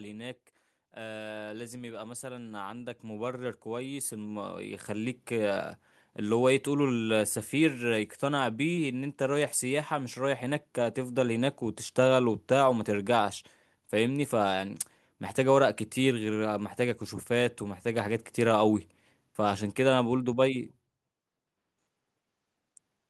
هناك آه لازم يبقى مثلا عندك مبرر كويس الم- يخليك آه، اللي هو ايه تقوله السفير يقتنع بيه ان انت رايح سياحة مش رايح هناك تفضل هناك وتشتغل وبتاع وما ترجعش فاهمني فيعني محتاجة ورق كتير غير محتاجة كشوفات ومحتاجة حاجات كتيرة قوي فعشان كده انا بقول دبي